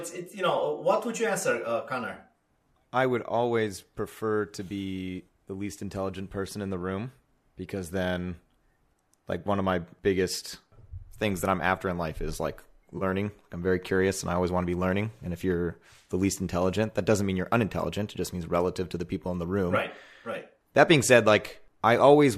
it's, it's, you know, what would you answer, uh, Connor? I would always prefer to be the least intelligent person in the room because then like one of my biggest things that I'm after in life is like learning. I'm very curious and I always want to be learning. And if you're the least intelligent, that doesn't mean you're unintelligent. It just means relative to the people in the room. Right. Right. That being said, like I always